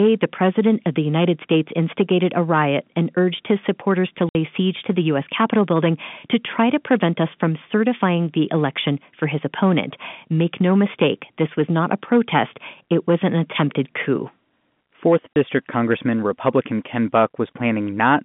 the President of the United States instigated a riot and urged his supporters to lay siege to the U.S. Capitol building to try to prevent us from certifying the election for his opponent. Make no mistake, this was not a protest, it was an attempted coup. Fourth District Congressman Republican Ken Buck was planning not